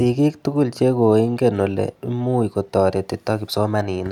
sigik tukul che koingen ole imuch kotoretito kipsomaninik.